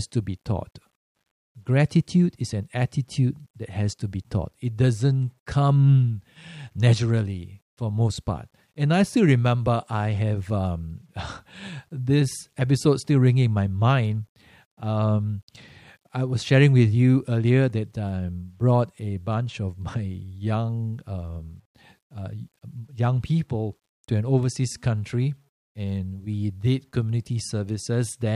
to be taught Gratitude is an attitude that has to be taught. It doesn't come naturally for most part. And I still remember I have um, this episode still ringing in my mind. Um, I was sharing with you earlier that I brought a bunch of my young um, uh, young people to an overseas country, and we did community services